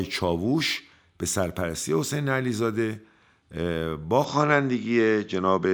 چاووش به سرپرستی حسین علیزاده با خوانندگی جناب